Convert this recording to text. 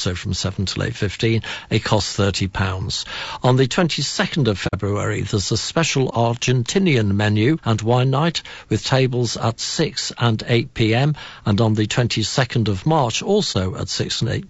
from 7 late 8.15. It costs £30. On the 22nd of February, there's a special Argentinian menu and wine night with tables at 6 and 8 p.m. And on the 22nd of March, also at 6 and 8